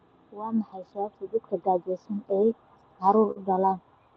waa maxay sababta dadka gaajaysan ay caruur u dhalaan